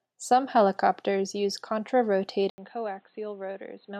Some helicopters use contra-rotating coaxial rotors